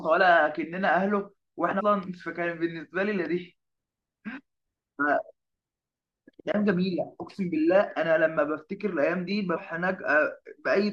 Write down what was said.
ولا كأننا اهله واحنا اصلا فكان بالنسبه لي اللي دي ايام جميله اقسم بالله انا لما بفتكر الايام دي ببقى اروح هناك آه، باي